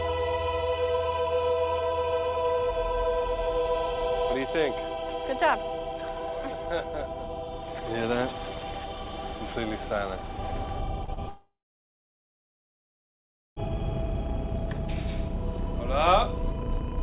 What do you think? Good job. you hear that? It's completely silent. Hola.